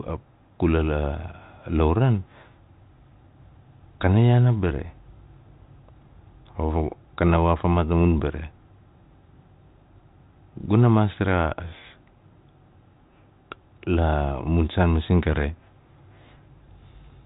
a kula la uran, kana yaan a bare o kana waafa maat a mun mbari. Guna maas rexaas, la mun saan masing kare.